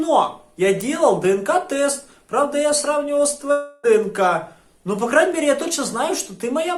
Я делал ДНК-тест, правда я сравнивал с твоим ДНК, но, по крайней мере, я точно знаю, что ты моя